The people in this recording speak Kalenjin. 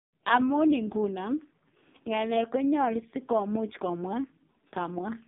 Amun iguno, ngalek konyalu si komuch komwa.,kawam